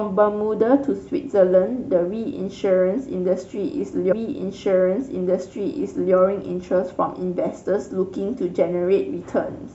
Bermuda to Switzerland the reinsurance industry is luring interest from investors looking to generate returns